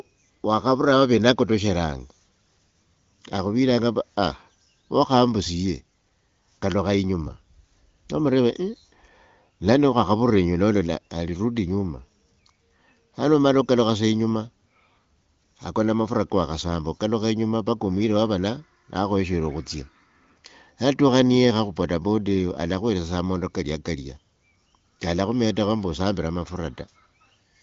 wakhavira wa ve nakoteshranga akhuviranga mbu aah, wokhambusie, kalukha yinyuma. Nomreva iiih, lano khwakhavira eyi nolola, arii rudi nyuma. Yani omala okalukha tsa yinyuma, ako na mafura ko wakhasama, okalukha yinyuma mpaka omuyire wava na, nakhoeshere khutsya. Natukha ne yekha khu bodaboda eyo, alakhwesia mamondo kalya kalya, shalakhumetakho ombu osambire mafura ta.